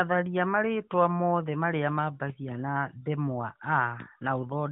tharia marĩtwa mothe marĩa mambagia na ndemwa a na